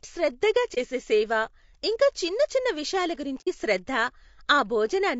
శ్రద్ధగా చేసే సేవ, ఇంకా చిన్న చిన్న విషయాల గురించి శ్రద్ధ, ఆ భోజనాన్ని